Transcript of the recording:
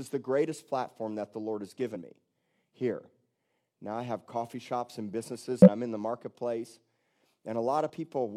is the greatest platform that the Lord has given me here. Now I have coffee shops and businesses, and I'm in the marketplace, and a lot of people